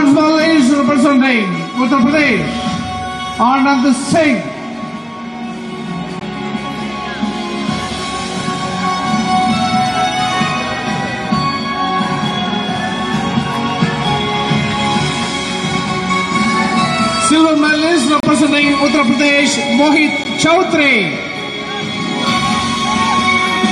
medal is representing Uttar Pradesh, Anand Singh. Silver medal is representing Uttar Pradesh, Mohit Chowdhury.